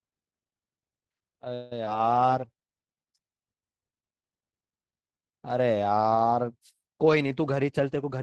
अरे यार अरे यार कोई नहीं तू घर ही चल तेरे को घर